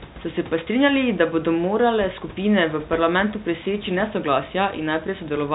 So se pa strinjali, da bodo morale skupine v parlamentu preseči nesoglasja in naprej sodelovati